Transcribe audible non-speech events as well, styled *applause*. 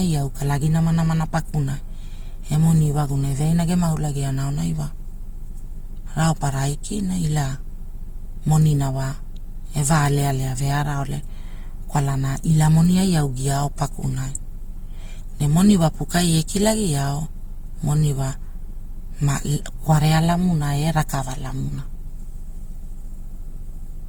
ai au kalagi nama namana pakuna. Emoni iwaguna aonai gema ulagiana wa, raupara aikina ila, monina wa, eva lealea veara ole. Kwalana ila moni ai au gia ao. pakunai. Ne moni wa pukai ekilagiao, moni wa *unintelligible* kwanea lamuna e rakava lamuna.